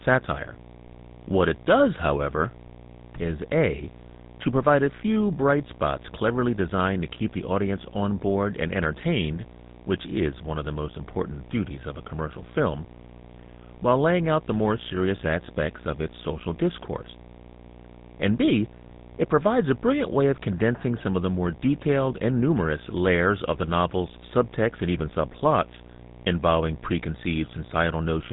satire. What it does, however, is A, to provide a few bright spots cleverly designed to keep the audience on board and entertained, which is one of the most important duties of a commercial film, while laying out the more serious aspects of its social discourse. And B, it provides a brilliant way of condensing some of the more detailed and numerous layers of the novel's subtext and even subplots, involving preconceived societal notions